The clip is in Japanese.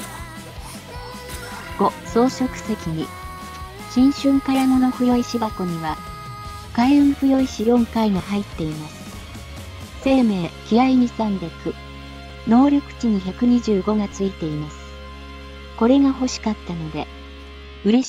5、装飾石に。新春からもの不良いし箱には、開運不良石し4回が入っています。生命、気合に3 0 0能力値に125がついています。これが欲しかったので、嬉